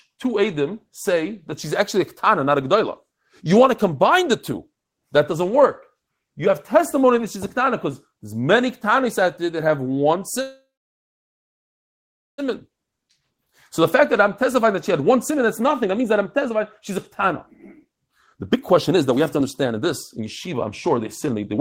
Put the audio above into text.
two Adim say that she's actually a Ketana, not a Gdoila. You want to combine the two. That doesn't work. You have testimony that she's a Ketana because there's many Ketanis out there that have one simon. So the fact that I'm testifying that she had one simon, that's nothing. That means that I'm testifying she's a Tana. The big question is that we have to understand, and this in yeshiva, I'm sure they sit and they, they